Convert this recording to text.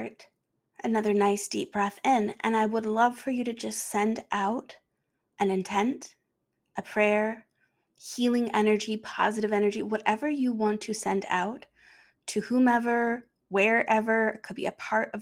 heart. Another nice deep breath in. And I would love for you to just send out an intent, a prayer, healing energy, positive energy, whatever you want to send out to whomever, wherever. It could be a part of